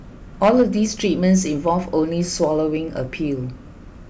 all of these treatments involve only swallowing a pill